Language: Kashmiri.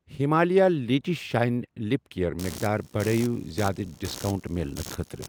Himalaya lychee shine lip care مقدار بڑٲیِو زیادٕ ڈسکاونٛٹ مِلنہٕ خٲطرٕ۔